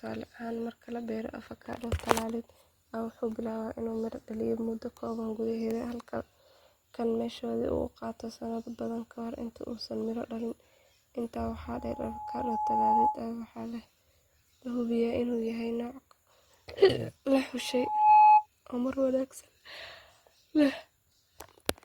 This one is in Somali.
Tusaale ahaan marka la beero avokado tallaalid ah wuxuu bilaabaa inuu miro dhaliyo muddo kooban gudaheed halka kan meeshoodii uu qaato sanado badan ka hor inta uusan miro dhalin. Intaa waxaa dheer avokado tallaalid ah waxaa la hubiyaa inuu yahay nooc la xushay oo miro wanaagsan leh,